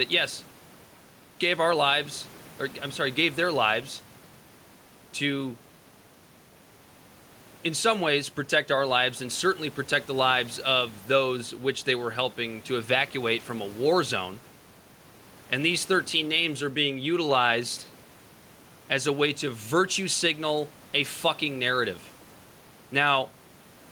that, yes, gave our lives, or I'm sorry, gave their lives to, in some ways, protect our lives and certainly protect the lives of those which they were helping to evacuate from a war zone. And these 13 names are being utilized as a way to virtue signal a fucking narrative. Now,